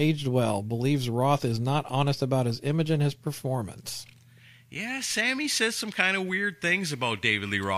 aged well. Believes Roth is not honest about his image and his performance. Yeah, Sammy says some kind of weird things about David Lee Roth